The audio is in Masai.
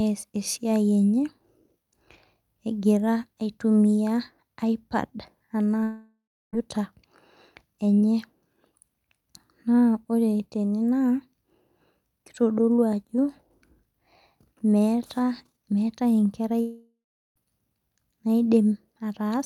esiai enye egira aitumia ipad arashu computer enye. Naa ore tene kitodolu ajo meetae enkerai naidim ataasa